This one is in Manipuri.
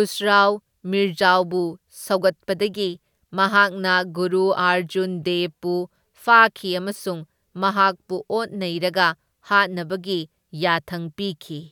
ꯈꯨꯁꯔꯥꯎ ꯃꯤꯔꯖꯥꯎꯕꯨ ꯁꯧꯒꯠꯄꯗꯒꯤ ꯃꯍꯥꯛꯅ ꯒꯨꯔꯨ ꯑꯔꯖꯨꯟ ꯗꯦꯕꯕꯨ ꯐꯥꯈꯤ ꯑꯃꯁꯨꯡ ꯃꯍꯥꯛꯄꯨ ꯑꯣꯠ ꯅꯩꯔꯒ ꯍꯥꯠꯅꯕꯒꯤ ꯌꯥꯊꯪ ꯄꯤꯈꯤ꯫